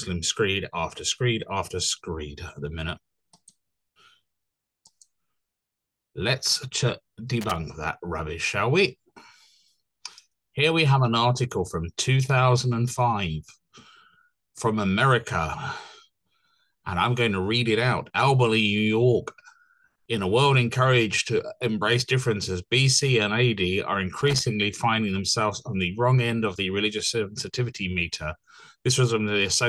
screed after screed after screed at the minute. Let's ch- debunk that rubbish, shall we? Here we have an article from 2005 from America and I'm going to read it out. Albany, New York. In a world encouraged to embrace differences, BC and AD are increasingly finding themselves on the wrong end of the religious sensitivity meter. This was from the